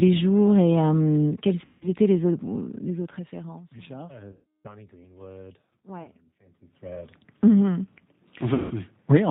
les jours. Et quelles, étaient les autres, références Johnny Greenwood. Ouais. Phantom Thread. Mm-hmm. En fait, oui. Oui, en